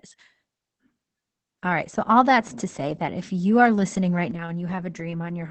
All right. So, all that's to say that if you are listening right now and you have a dream on your